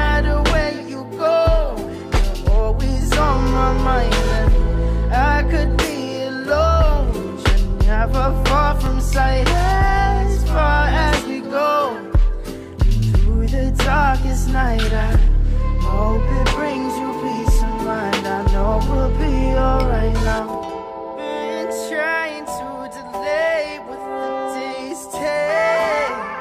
matter where you go You're always on my mind and I could be alone You're never far from sight as far as we go Through the darkest night I